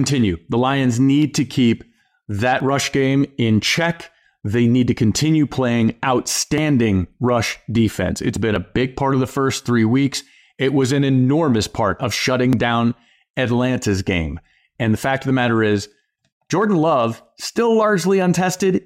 continue. The Lions need to keep that rush game in check. They need to continue playing outstanding rush defense. It's been a big part of the first three weeks. It was an enormous part of shutting down Atlanta's game. And the fact of the matter is, Jordan Love, still largely untested,